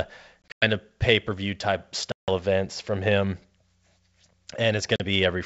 kind of pay per view type style events from him. And it's going to be every